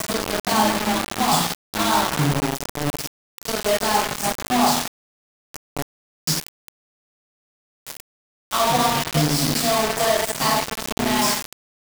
it's still alive in my heart. I wanted that you know what's happening now.